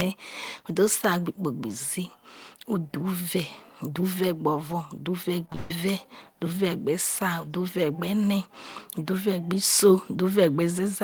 eree udhe esa gbe ikpe gbe izii udhe ive gbe ive gbe ene udhe ive gbe iso udhe ive gbe ezeza